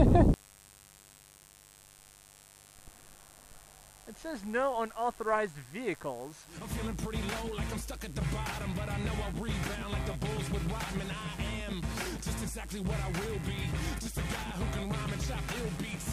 It says no unauthorized vehicles. I'm feeling pretty low, like I'm stuck at the bottom, but I know I rebound like the Bulls with Rodman. I am just exactly what I will be. Just a guy who can rhyme and chop ill beats.